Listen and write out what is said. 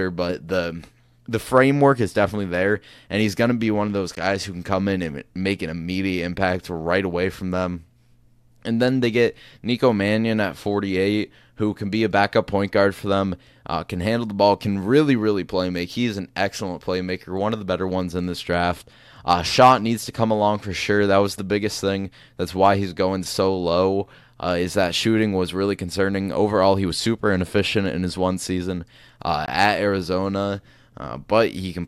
But the the framework is definitely there, and he's going to be one of those guys who can come in and make an immediate impact right away from them. And then they get Nico Mannion at 48 who can be a backup point guard for them, uh, can handle the ball, can really, really play make. He is an excellent playmaker, one of the better ones in this draft. Uh, shot needs to come along for sure. That was the biggest thing. That's why he's going so low. Uh, is that shooting was really concerning. Overall, he was super inefficient in his one season uh, at Arizona, uh, but he can